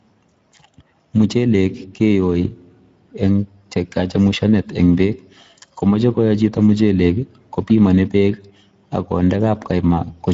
Muchelek keyoi eng kachamushanet eng beek. Komoche koyo chito muchelek, kopimoni beek ak konde kapkaima